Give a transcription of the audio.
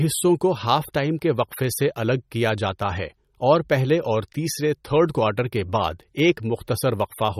حصوں کو half time کے وقفے سے الگ کیا جاتا ہے، اور پہلے اور تیسرے تھرڈ کواٹر کے بعد ایک مختصر وقفہ